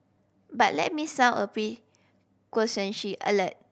but let me sound a alert